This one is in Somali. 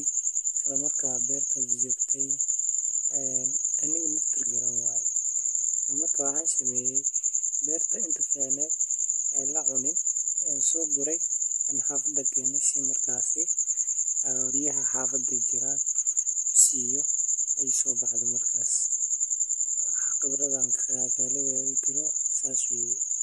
deegaanka iyo koboca dhaqaalaha bulshada.